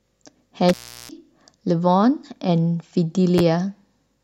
Hattie Levon and Fidelia